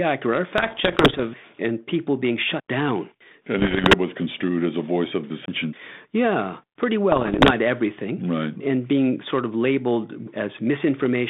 accurate. Our fact checkers have, and people being shut down. Anything that was construed as a voice of dissension. Yeah, pretty well in it, not everything. Right. And being sort of labeled as misinformation